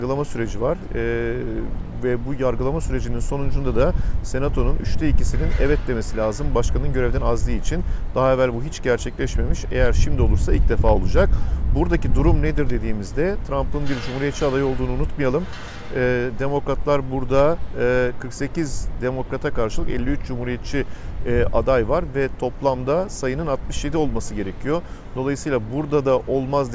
yargılama süreci var. E, ve bu yargılama sürecinin sonucunda da Senato'nun 3'te 2'sinin evet demesi lazım başkanın görevden azdığı için. Daha evvel bu hiç gerçekleşmemiş. Eğer şimdi olursa ilk defa olacak. Buradaki durum nedir dediğimizde Trump'ın bir cumhuriyetçi adayı olduğunu unutmayalım. E, demokratlar burada e, 48 demokrata karşılık 53 cumhuriyetçi e, aday var ve toplamda sayının 67 olması gerekiyor. Dolayısıyla burada da olmaz